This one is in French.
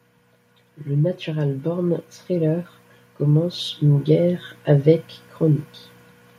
Le Natural Born Thrillers commence une guerre avec KroniK.